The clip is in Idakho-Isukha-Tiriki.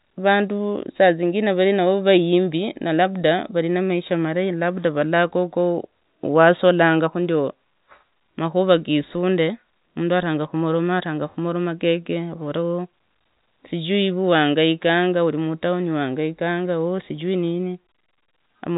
Variable suzingine ranna roro vayimbi na labda ruri na maisha malai vulla gogo uhasolanga, malihura gisunde, mundu baranga khumoromaa haranga. Khumoroma yeye namoroma sijui ivee uhangaikanga uii mutoo ni khangairanga